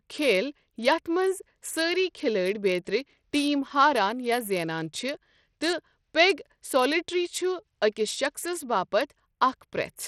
کھیل یتھ منز سٲری كھِلٲڈۍ بیترِ ٹیم ہاران یا زینان چھِ ، تہٕ پیگ سولیٹٮ۪ری چھُ أکِس شخٕصَس باپتھ اکھ پرٛیٮ۪ژ ۔